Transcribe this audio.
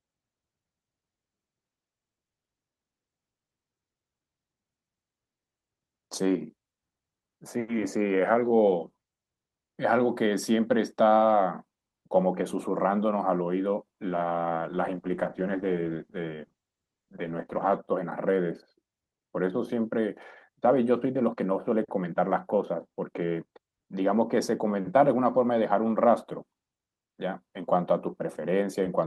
Sí, sí, sí, es algo, es algo que siempre está como que susurrándonos al oído la- las implicaciones de, de de nuestros actos en las redes. Por eso siempre, ¿sabes? Yo soy de los que no suele comentar las cosas, porque digamos que ese comentar es una forma de dejar un rastro, ¿ya? En cuanto a tus preferencias, en cuanto